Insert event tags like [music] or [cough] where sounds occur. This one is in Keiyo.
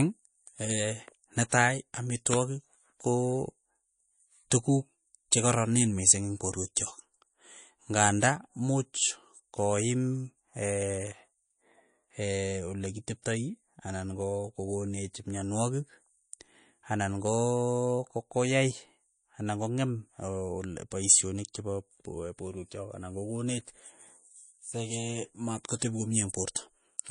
[hesitation] netai amitwogik ko tukuk chekoronen mising eng' porwek chok, ng'anda nuuch koim [hesitation] e olekitepatai anan ko- kokonech myanwogik anan koo- ko- koyai anan kong'em oo l paishonik chepo por- porwek chok ana kokonech sekematkotepi komie eng' porto,